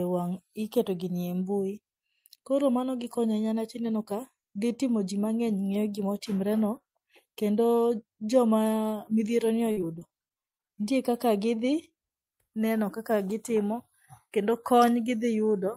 wang' iketo gini e mbui. Koro mano gikonyo ahinya newach ineno ka dhi timo jii mang'eny ng'e gimotimore no kendo joma midhiero ni oyudo ntie kaka gidhi neno kaka gitimo kendo kony gidhi yudo